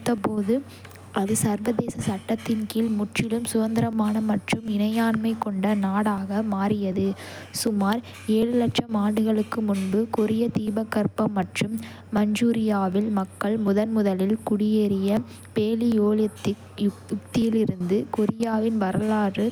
அளித்தபோது, ​​அது சர்வதேச சட்டத்தின் கீழ் முற்றிலும் சுதந்திரமான மற்றும் இறையாண்மை கொண்ட நாடாக மாறியது. சுமார் ஆண்டுகளுக்கு முன்பு கொரிய தீபகற்பம் மற்றும் மஞ்சூரியாவில் மக்கள் முதன்முதலில் குடியேறிய பேலியோலிதிக் யுகத்திலிருந்து கொரியாவின் வரலாறு